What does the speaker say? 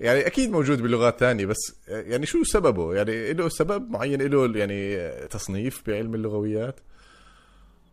يعني اكيد موجود بلغات ثانيه بس يعني شو سببه يعني له سبب معين له يعني تصنيف بعلم اللغويات